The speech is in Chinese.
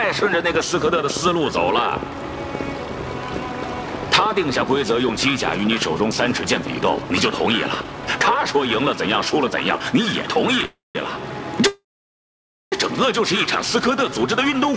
顺着那个斯科特的思路走了。他定下规则，用机甲与你手中三尺剑比斗，你就同意了。他说赢了怎样，输了怎样，你也同意了。这整个就是一场斯科特组织的运动